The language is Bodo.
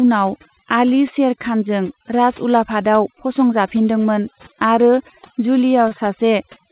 उनाव आली शेर खानजों राज उलाफादाव फसंजाफिन्दोंमोन आरो जुलियाव सासे